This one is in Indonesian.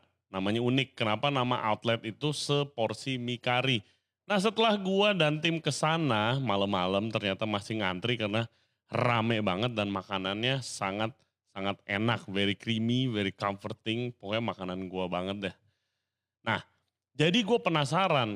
namanya unik. Kenapa nama outlet itu seporsi Mikari? Nah setelah gue dan tim kesana malam-malam ternyata masih ngantri karena rame banget dan makanannya sangat sangat enak, very creamy, very comforting. Pokoknya makanan gue banget deh. Nah, jadi gue penasaran